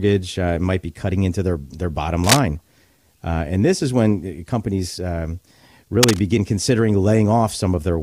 mortgage, uh, it might be cutting into their, their bottom line. Uh, and this is when uh, companies um, really begin considering laying off some of their